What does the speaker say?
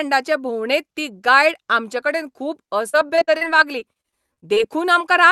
भोंवडेंत ती गायड आमचे कडेन खूब असभ्य तरेन वागली देखून आमकां राग